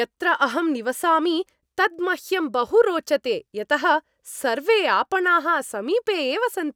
यत्र अहं निवसामि तत् मह्यं बहु रोचते यतः सर्वे आपणाः समीपे एव सन्ति।